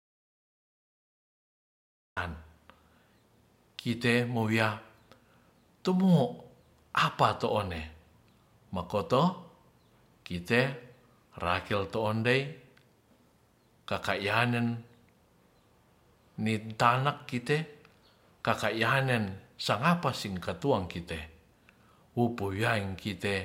kite mowiya tuuok apa to'one makoto kite rakel toondey kakayanen nintanak kita kakayanen sing apa singkatuang kite wupuyaeng kite